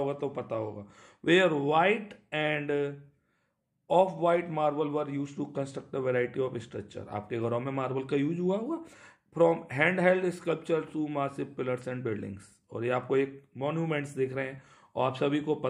होगा तो पता होगा where white and of white marble were use to construct the variety of structure आपके घरों में मार्बल का यूज हुआ होगा from hand held sculpture to massive pillars and buildings और ये आपको एक मॉन्यूमेंट्स देख रहे हैं और आप सभी को